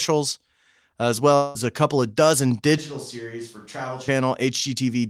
commercials, as well as a couple of dozen digital series for Travel Channel, HGTV,